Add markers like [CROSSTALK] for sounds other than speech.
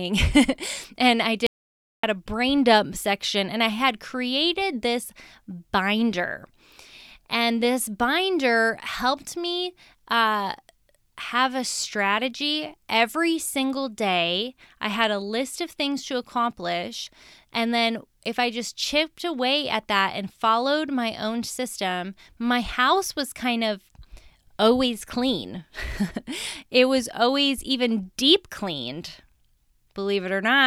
[LAUGHS] and I had a brain dump section and I had created this binder. And this binder helped me uh, have a strategy every single day. I had a list of things to accomplish. And then if I just chipped away at that and followed my own system, my house was kind of always clean. [LAUGHS] it was always even deep cleaned believe it or not,